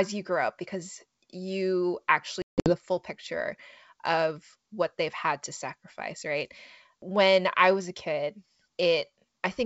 as you grow up because you actually see the full picture of what they've had to sacrifice, right? When I was a kid, it I think